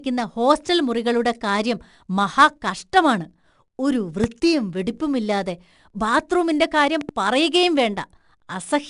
Hostel‍ മുറികളുടെ കാര്യം മഹാകഷ്ടമാണ്, ഒരു വൃത്തിയും വെടുപ്പുമില്ലാതെ, ബാത്ത്‌റൂമിന്റെ കാര്യം പറയുകയും വേണ്ട, അസഹ്യമാണ്.